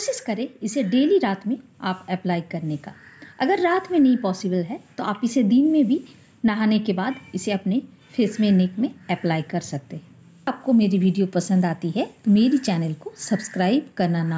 कोशिश करें इसे डेली रात में आप अप्लाई करने का अगर रात में नहीं पॉसिबल है तो आप इसे दिन में भी नहाने के बाद इसे अपने फेस में नेक में अप्लाई कर सकते हैं आपको मेरी वीडियो पसंद आती है तो मेरी चैनल को सब्सक्राइब करना ना